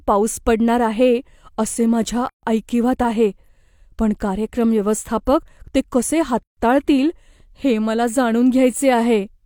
पाऊस पडणार आहे असे माझ्या ऐकिवात आहे, पण कार्यक्रम व्यवस्थापक ते कसे हाताळतील हे मला जाणून घ्यायचे आहे.